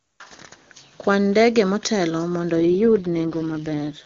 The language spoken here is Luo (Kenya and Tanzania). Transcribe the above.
Kwan ndege motelo mondo iyud nengo maber.